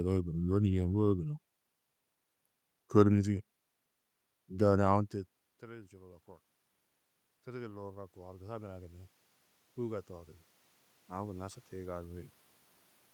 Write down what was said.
ni ôroo gunú wô nirîe wôo gunú, kôriniri de yunu aũ de tiri di čuruudo ko, tiridi luuro ko horkusa nurã gunna hûuga tohudu ni aũ gunna su tiyigazi